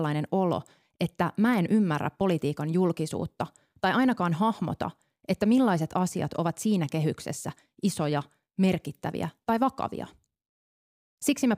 sellainen olo, että mä en ymmärrä politiikan julkisuutta tai ainakaan hahmota, että millaiset asiat ovat siinä kehyksessä isoja – merkittäviä tai vakavia. Siksi mä